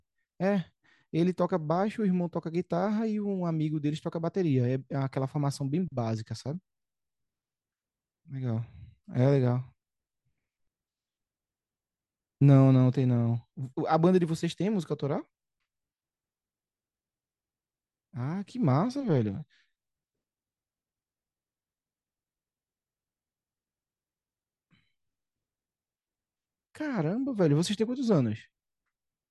É. Ele toca baixo, o irmão toca guitarra e um amigo deles toca bateria. É é aquela formação bem básica, sabe? Legal. É legal. Não, não tem não. O- A banda de vocês tem música autoral? Ah, que massa, velho. Caramba, velho, vocês têm quantos anos?